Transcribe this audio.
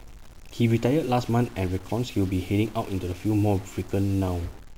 he retired last month and reckons he will be heading out into the field more frequently now